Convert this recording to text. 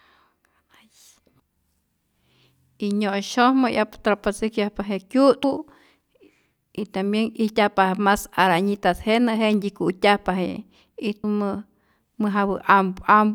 y nyo'syojmä yatrapatzäjkyajpa je kyu'tku y tambien ijtyajpa mas arañitas, jenä jentyi ku'tyajpa je ijtumä mäjapä am ampu,